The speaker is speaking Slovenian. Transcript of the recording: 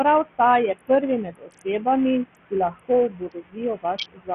Prav ta je prvi med osebami, ki lahko ogrozijo vaš